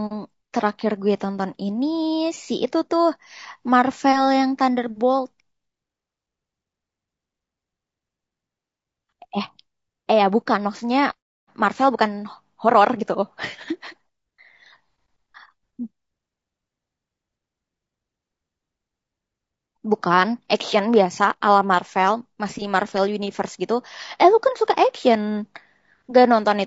terakhir gue tonton ini si itu tuh Marvel yang Thunderbolt. Eh, eh ya bukan maksudnya Marvel bukan horor gitu bukan action biasa ala Marvel masih Marvel Universe gitu eh lu kan suka action gak nonton